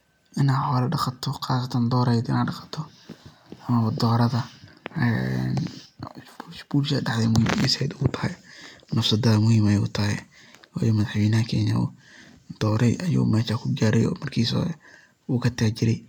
In ad xolo daqato qasatan dhoro ad daqato ama dororadha eeh bulshada dhexdeda muhim ayey said ogutahay nafsadadhana muhim ayey utahay wayo madax weynaha Kenya dorey ayu mesha kugare oo markisi hore uu katajire